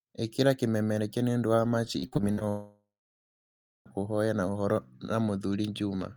Ĩkĩra kĩmemerekia nĩ ũndũ wa machi ikũmi na kũhoyana ũhoro na mũthuri juma